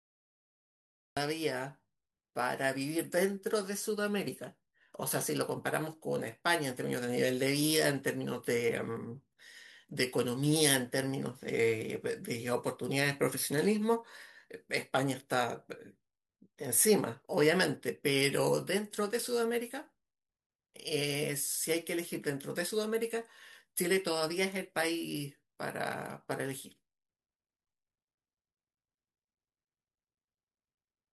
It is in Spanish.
todavía para vivir dentro de Sudamérica. O sea, si lo comparamos con España en términos de nivel de vida, en términos de, mm, de economía, en términos de, de oportunidades, profesionalismo, España está encima, obviamente, pero dentro de Sudamérica, eh, si hay que elegir dentro de Sudamérica, Chile todavía es el país para, para elegir.